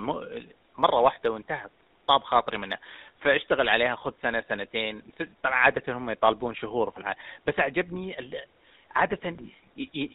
مره واحده وانتهت طاب خاطري منه فاشتغل عليها خذ سنه سنتين طبعا عاده هم يطالبون شهور في العالم بس اعجبني عادة